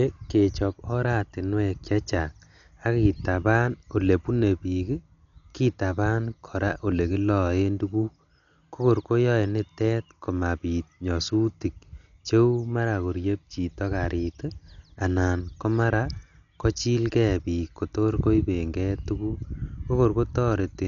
kechop oratinwek chechang ak kitaban olebune bik ii, kitaban koraa elekiloen tuguk kokor koyoe nitet komabit nyosutik cheu mara korieb chito karit ii, anan komaran kochikee bik j kotokor koibengee tuguk, kokor kotoreti